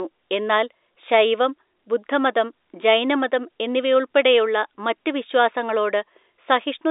എന്നാൽ ശൈവം, ബുദ്ധമതം, ജൈനമതം എന്നിവയുൾപ്പെടെയുള്ള മറ്റ് വിശ്വാസങ്ങളോട് സഹിഷ്ണുത